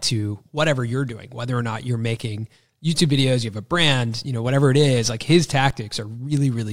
to whatever you're doing, whether or not you're making YouTube videos, you have a brand, you know, whatever it is, like his tactics are really, really